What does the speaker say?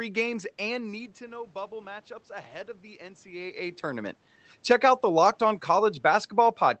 games, and need to know bubble matchups ahead of the NCAA tournament. Check out the Locked On College Basketball Podcast